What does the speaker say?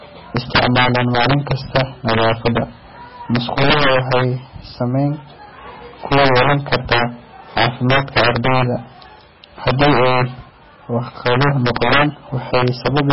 isticmaalaan maalin kasta. Nadaafadda musqulaha waxay saameyn ku yeelan kartaa caafimaadka ardayda. Haddii ay wasakho noqdaan, waxay sababi